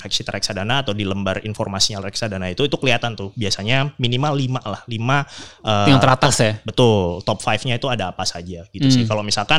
fact sheet reksadana atau di lembar informasinya reksadana itu itu kelihatan tuh biasanya minimal lima lah, lima uh, yang teratas ya. Betul, top five nya itu ada apa saja gitu hmm. sih. Kalau misalkan